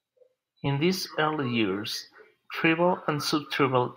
In these early years tribal and sub-tribal